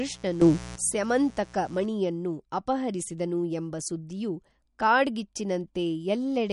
ಕೃಷ್ಣನು ಸ್ಯಮಂತಕ ಮಣಿಯನ್ನು ಅಪಹರಿಸಿದನು ಎಂಬ ಸುದ್ದಿಯು ಕಾಡ್ಗಿಚ್ಚಿನಂತೆ ಎಲ್ಲೆಡೆಯೂ